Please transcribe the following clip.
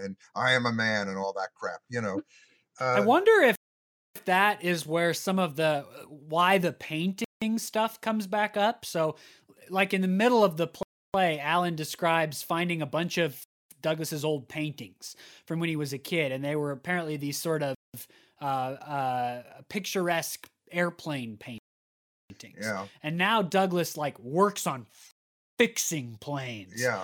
and I am a man and all that crap you know uh, I wonder if that is where some of the why the painting stuff comes back up. So, like in the middle of the play, Alan describes finding a bunch of Douglas's old paintings from when he was a kid, and they were apparently these sort of uh, uh, picturesque airplane paintings. Yeah. And now Douglas like works on fixing planes. Yeah.